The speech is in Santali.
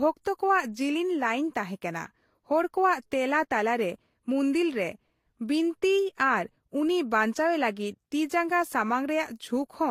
ᱣᱚᱠᱛᱚ ᱠᱚᱣᱟᱜ ᱡᱤᱞᱤᱧ ᱞᱟᱭᱤᱱ ᱛᱟᱦᱮᱠᱟᱱᱟ; ᱦᱚᱲ ᱠᱚᱣᱟᱜ ᱛᱮᱞᱟ ᱛᱟᱞᱟᱨᱮ ᱢᱩᱱᱫᱤᱞ ᱨᱮ ᱵᱤᱱᱛᱤᱭ ᱟᱨ ᱩᱱᱤ ᱵᱟᱧᱪᱟᱣᱮ ᱞᱟᱹᱜᱤᱫ ᱛᱤᱼᱡᱟᱸᱜᱟ ᱥᱟᱢᱟᱝ ᱨᱮᱭᱟᱜ ᱡᱷᱩᱠ ᱦᱚ